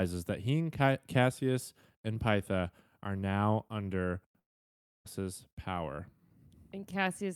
that he and Cassius and Pytha are now under Romulus's power. And Cassius